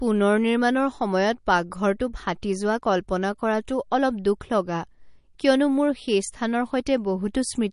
পুনৰ নিৰ্মাণৰ সময়ত পাকঘৰটো ফাটি যোৱা কল্পনা কৰাটো অলপ দুখ লগা, কিয়নো মোৰ সেই স্থানৰ সৈতে বহুতো স্মৃতি